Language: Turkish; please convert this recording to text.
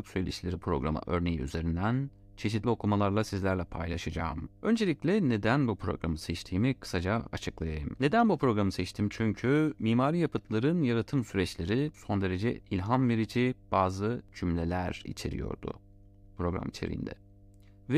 Söyleşileri programı örneği üzerinden çeşitli okumalarla sizlerle paylaşacağım. Öncelikle neden bu programı seçtiğimi kısaca açıklayayım. Neden bu programı seçtim? Çünkü mimari yapıtların yaratım süreçleri son derece ilham verici bazı cümleler içeriyordu program içeriğinde.